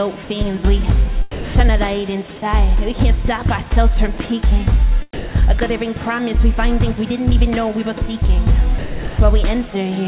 don't fiends. We shine a light inside. We can't stop ourselves from peeking. A glittering promise, we find things we didn't even know we were seeking before we enter here,